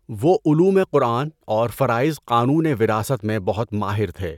وہ علوم قرآن اور فرائض قانونِ وراثت میں بہت ماہر تھے۔